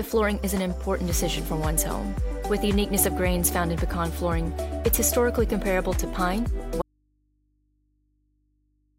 of flooring is an important decision for one's home. With the uniqueness of grains found in pecan flooring, it's historically comparable to pine,